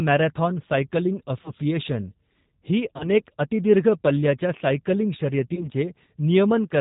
marathon cycling association' ही अनेक अतिदीर्घ पल्ल्याच्या सायकलिंग शर्यतींचे नियमन